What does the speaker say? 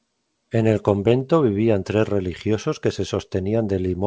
En el convento vivían tres religiosos que se sostenían de